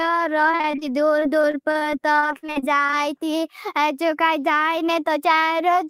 रोहे ती दूर दूर पताख ने जाई ती। चोकाई जाई ने तो चार